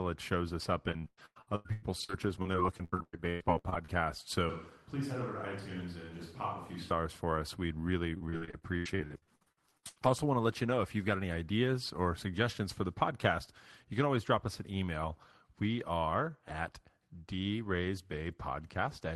it shows us up in other people's searches when they're looking for great baseball podcasts. So please head over to iTunes and just pop a few stars for us. We'd really, really appreciate it. Also, want to let you know if you've got any ideas or suggestions for the podcast, you can always drop us an email. We are at draysbaypodcast